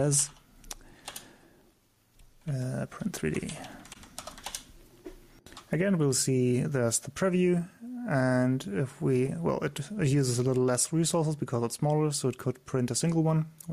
Uh, print 3D. Again, we'll see there's the preview and if we, well, it, uses a little less resources because it's smaller, so it could print a single one,